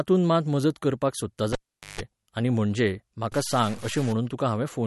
तातूंत मात मजत करपाक सोदता आनी म्हणजे, म्हाका सांग अशें म्हुणून तुका हांवें फोन